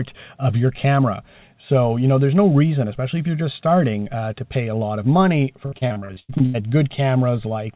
of your camera. So, you know, there's no reason, especially if you're just starting, uh, to pay a lot of money for cameras. You can get good cameras like